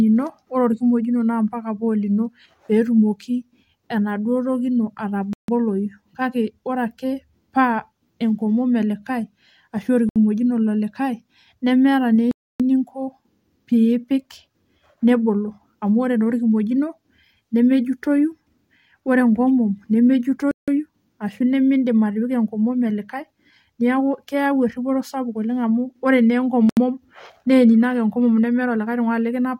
enino , ore orkimojino naa mpaka paa olino peetumoki enaduo toki ino atabolou kake ore ake paa enkomom elikae amu orkimojino lelikae nemeeta naa eninko piipik nebolo amu ore naa orkimojino nemejutoyu, ore enkomom nemejutoyu ashu nemindim atipika enkomom elikae niaku keyau eripoto sapuk oleng amu ore nee enkomom nee enino ake enkomom nemeeta likae tungani likanapaki